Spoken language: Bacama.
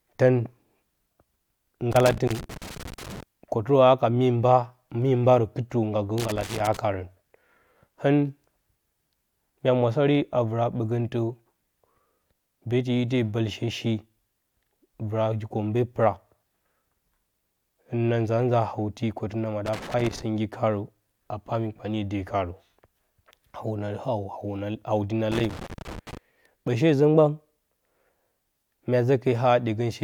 Tən, ngalatɨngɨn kotɨrə a haka mye mba, mye mbarə kɨttɨrə nga gəə ngalti a hakarən. Hɨn mya mwasri a vɨraa ɓəgəngtə. betɨ ite bəlshe shi vɨraa zu kombe pɨra, na nzaa nza hawti kotə na maɗə a pa yə sɨngi karə, a pa mi kpanye de karə hawo na dɨ hawo, hawti na leyə ɓə shezə mgban mya zə ke a haa ɗyegənshe